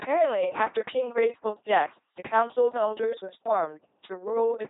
Apparently, after King Grayskulls' death, the Council of Elders was formed to rule